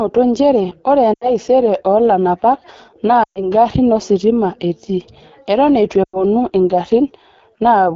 njere ore entaisere oo lanapak naa igarin ositima etii - eton eitu eponu igarin naapuo